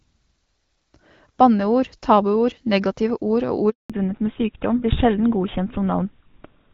Banneord, tabuord, negative ord og ord forbundet med sykdom blir sjelden godkjent som navn.